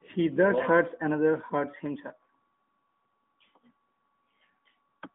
He that hurts another, hurts himself.